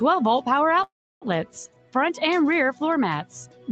12-volt power outlets, front and rear floor mats,